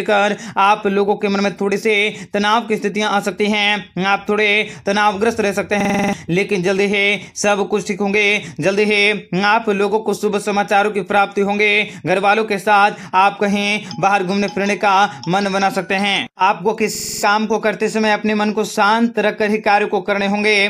लेकर आप लोगों के मन में थोड़े से तनाव की स्थितियाँ आ सकती हैं आप थोड़े तनावग्रस्त रह सकते लेकिन जल्दी ही सब कुछ ठीक होंगे जल्दी ही आप लोगों को शुभ समाचारों की प्राप्ति होंगे घर वालों के साथ आप कहीं बाहर घूमने फिरने का मन बना सकते हैं आपको किसी काम को करते समय समय अपने मन को शांत रखकर ही कार्य को करने होंगे